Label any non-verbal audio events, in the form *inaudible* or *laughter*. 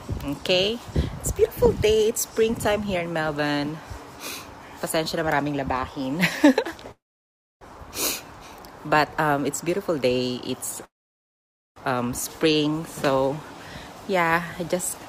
okay it's beautiful day it's springtime here in melbourne pasensya na maraming labahin *laughs* but um, it's beautiful day it's um, spring so yeah I just